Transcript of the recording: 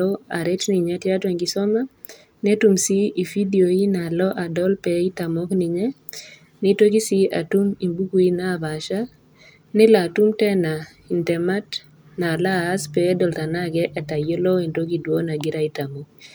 aret ninye tiatua enkisuma, netum sii ividioi naalo adol pee eitamok ninye, neitoki sii atum imbukui napaasha , nelo atum teena intemat naalo aas peedol tanaake etayiolou entoki duo nagirai aitamook,